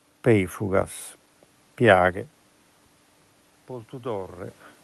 Peifugas Piaghe Porthudurre